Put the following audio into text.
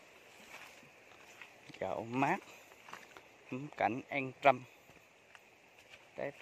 dạo mát ngắm cảnh an tâm trái